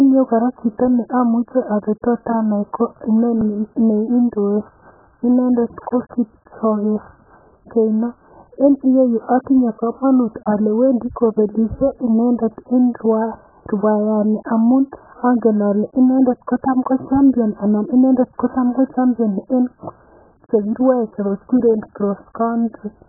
iyeu kora chito ne amuche ale tot anai ko inoni ne indoe. Inendet ko Kipchoge Keino. En ireyu atinye kamanut ale wendi kopelisie inendet en rwaiyani amu angen ale inendet kotam ko champion en chekirwae che kikuren cross country